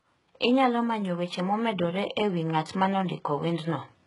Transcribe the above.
Inyalo manyo weche momedore e wi ng'at ma nondiko wendno.